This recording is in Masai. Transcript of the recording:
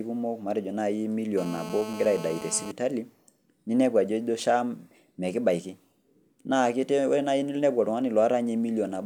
kumok matejo nai milion nabo kigira aidai te  sipitali ninepu ajo ejo SHA mekibaiki naake ore nai piinepu oltung'ani loata ninye  emilion nabo